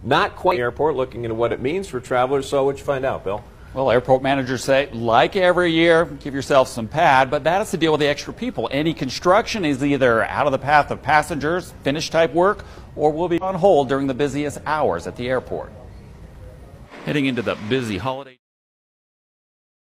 not quite airport looking into what it means for travelers. So, what'd you find out, Bill? Well, airport managers say, like every year, give yourself some pad, but that is to deal with the extra people. Any construction is either out of the path of passengers, finish type work, or will be on hold during the busiest hours at the airport. Heading into the busy holiday travel season and Colorado Springs